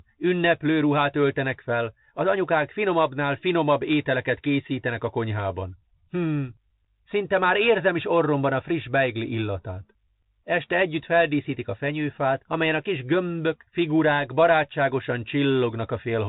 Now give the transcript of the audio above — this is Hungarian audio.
ünneplő ruhát öltenek fel, az anyukák finomabbnál finomabb ételeket készítenek a konyhában. Hmm, szinte már érzem is orromban a friss beigli illatát. Este együtt feldíszítik a fenyőfát, amelyen a kis gömbök, figurák barátságosan csillognak a